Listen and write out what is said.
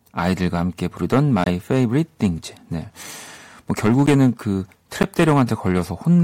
아이들과 함께 부르던 마이 페이 v o 띵즈 네. 뭐 결국에는 그 트랩 대령한테 걸려서 혼나긴